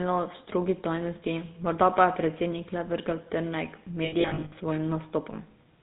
v strogi tajnosti, morda pa je predsednik le vrgel trnek medijem s svojim nastopom.